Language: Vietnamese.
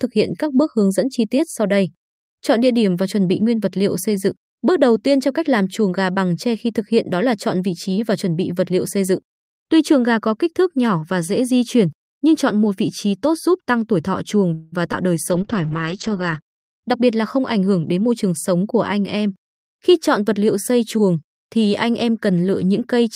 thực hiện các bước hướng dẫn chi tiết sau đây. Chọn địa điểm và chuẩn bị nguyên vật liệu xây dựng. Bước đầu tiên cho cách làm chuồng gà bằng tre khi thực hiện đó là chọn vị trí và chuẩn bị vật liệu xây dựng. Tuy chuồng gà có kích thước nhỏ và dễ di chuyển, nhưng chọn một vị trí tốt giúp tăng tuổi thọ chuồng và tạo đời sống thoải mái cho gà. Đặc biệt là không ảnh hưởng đến môi trường sống của anh em. Khi chọn vật liệu xây chuồng thì anh em cần lựa những cây